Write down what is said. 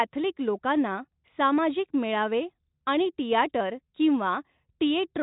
Catholic लोकांना सामाजिक मेळावे आणि टियाटर किंवा टिएट्रो